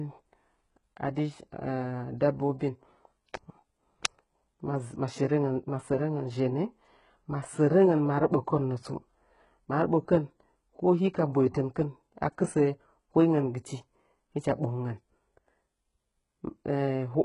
dabbobin ma sərə ngən zheənən masərəngən marbokən nə marbokən nə tsun ko hi ka boitin kɨn a kɨsəə hoingən gɨchi həcha ɓoho ngən